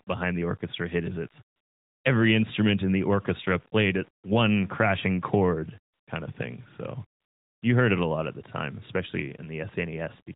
behind the orchestra hit is it's every instrument in the orchestra played at one crashing chord kind of thing. So you heard it a lot at the time, especially in the SNES,